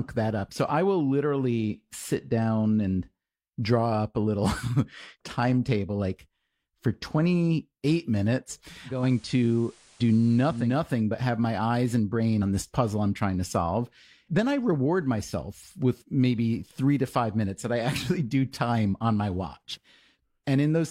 that up. So I will literally sit down and draw up a little timetable like for 28 minutes, I'm going to do nothing but have my eyes and brain on this puzzle I'm trying to solve. Then I reward myself with maybe three to five minutes that I actually do time on my watch. And in those